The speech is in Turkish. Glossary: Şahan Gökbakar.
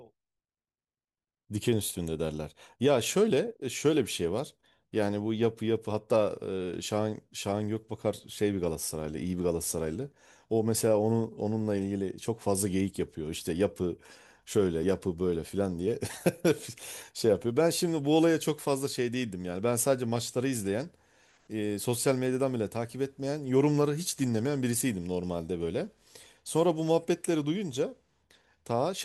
Diken üstünde derler. Ya şöyle e, şöyle bir şey var. Yani bu yapı yapı hatta e, Şahan Şahan Gökbakar şey bir Galatasaraylı, iyi bir Galatasaraylı. O mesela onu onunla ilgili çok fazla geyik yapıyor. İşte yapı şöyle, yapı böyle filan diye şey yapıyor. Ben şimdi bu olaya çok fazla şey değildim yani. Ben sadece maçları izleyen, e, sosyal medyadan bile takip etmeyen, yorumları hiç dinlemeyen birisiydim normalde böyle. Sonra bu muhabbetleri duyunca ta şey